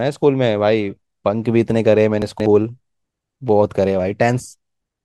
ना स्कूल में भाई बंक भी इतने करे मैंने स्कूल बहुत करे भाई टेंस